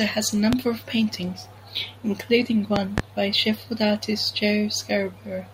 has a number of paintings, including one by Sheffield artist Joe Scarborough.